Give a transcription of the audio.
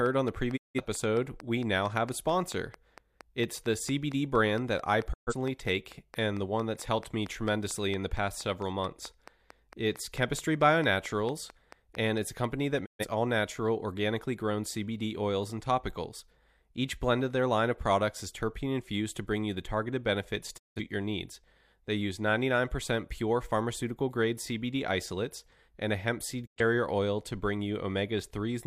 heard on the previous episode, we now have a sponsor. It's the CBD brand that I personally take and the one that's helped me tremendously in the past several months. It's Chempistry Bionaturals, and it's a company that all natural, organically grown CBD oils and topicals. Each blend of their line of products is terpene infused to bring you the targeted benefits to suit your needs. They use 99% pure pharmaceutical grade CBD isolates and a hemp seed carrier oil to bring you omegas 3s